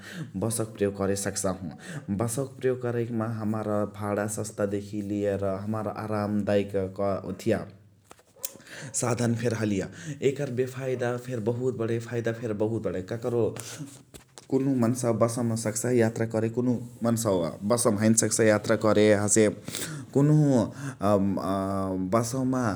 बसके प्रयोग करे सक्सहु। बसक प्रयोग करइक माहा हमरा भाडा सस्तादेखि लियर हमार आरामदायिक क... ओथिया साधन फेरि हलिया यकरे बेफाइदा फेरि बहुत बणइ फाइदा फेरि बहुत बणइ । ककरो... कुनुह मन्सावा बसमा सकसइ यात्रा करे । कुनुह मन्सावा बसमा हैन सकसइ यात्रा करे । हसे कुनुह बसवामा